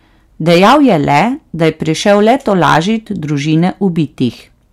Dejal je le, da je prišel le tolažit družine ubitih.